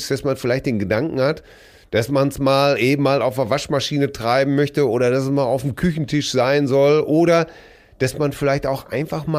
dass man vielleicht den Gedanken hat, dass man es mal eben mal auf der Waschmaschine treiben möchte oder dass es mal auf dem Küchentisch sein soll oder dass man vielleicht auch einfach